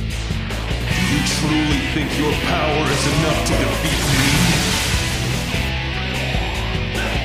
Do you truly think your power is enough to defeat me?